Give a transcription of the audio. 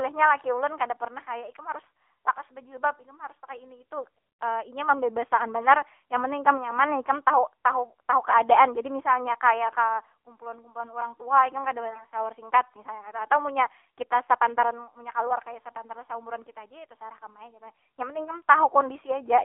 laki ulun kada pernah kaya, ikam harus lakas bejilbab, ikam harus pakai ini- itu. inya mambebas akan banar yang penting ikam nyaman, ikam tahu tahu tahu keadaan. jadi misalnya kaya ka kumpulan- kumpulan urang tuha, ikam kada boleh basalawar singkat, misalnya kaytu. Atau munnya kita sapantaran, munnya kaluar kaya sapantaran saumuran kita haja ya tasarah ikam ai, kaytu nah. Yang penting ikam tahu kondisi aja,